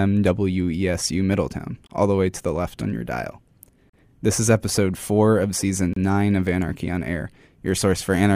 WESU Middletown, all the way to the left on your dial. This is episode 4 of season 9 of Anarchy on Air, your source for